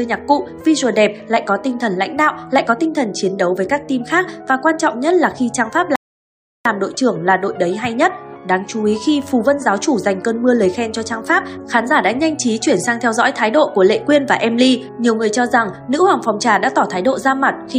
nhạc cụ, visual đẹp, lại có tinh thần lãnh đạo, lại có tinh thần chiến đấu với các team khác và quan trọng nhất là khi Trang Pháp làm đội trưởng là đội đấy hay nhất. Đáng chú ý khi Phù Vân giáo chủ dành cơn mưa lời khen cho Trang Pháp, khán giả đã nhanh trí chuyển sang theo dõi thái độ của Lệ Quyên và Em Ly. Nhiều người cho rằng nữ hoàng phòng trà đã tỏ thái độ ra mặt khi